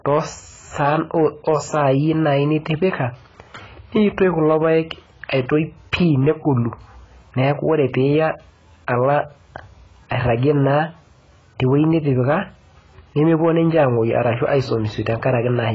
to saan osai naii nitipika, neitooi kuloo lpaek aitoii pii negoluu. Neeku ore pii iyaa alaa airagie naa te wueji nitipaa nemepoo ninchee aimoyuu arashu aisamisie tang'araki enia